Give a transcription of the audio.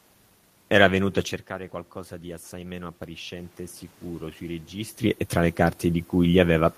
Era venuto a cercare qualcosa di assai meno appariscente e sicuro sui registri e tra le carte di cui gli aveva